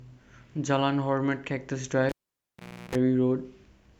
Jalan Hormat Cactus Drive Ferry Road